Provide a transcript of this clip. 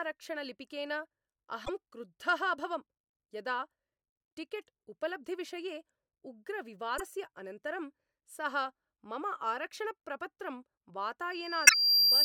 रैलारक्षणलिपिकेन अहं क्रुद्धः अभवं यदा टिकेट्उपलब्धिविषये उग्रविवादस्य अनन्तरं सः मम आरक्षणप्रपत्रं वातायनात्